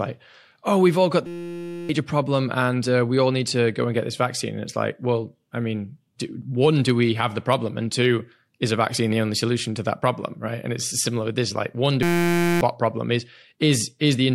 like, oh, we've all got major problem, and uh, we all need to go and get this vaccine. And it's like, well, I mean, do, one, do we have the problem, and two, is a vaccine the only solution to that problem, right? And it's similar with this. Like, one, do bot problem? Is is is the